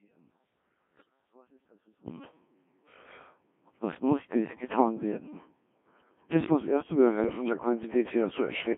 tun? Was musste getan werden? Das, was erst einmal rein von der Quantität her so erschreckend